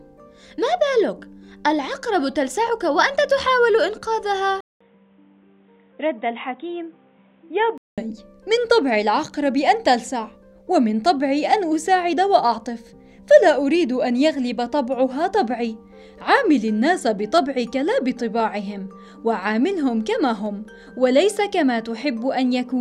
ما بالك العقرب تلسعك وانت تحاول انقاذها رد الحكيم يا بني من طبع العقرب ان تلسع ومن طبعي ان اساعد واعطف فلا أريد أن يغلب طبعها طبعي عامل الناس بطبعك لا بطباعهم وعاملهم كما هم وليس كما تحب أن